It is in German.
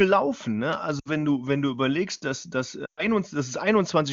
gelaufen. Ne? Also wenn du wenn du überlegst, dass, dass, 21, dass es 21